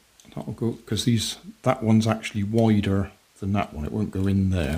that'll go, because these that one's actually wider than that one. It won't go in there.